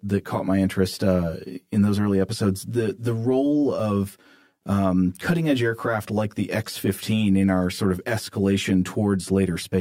that caught my interest uh, in those early episodes. The the role of um, cutting edge aircraft like the X fifteen in our sort of escalation towards later space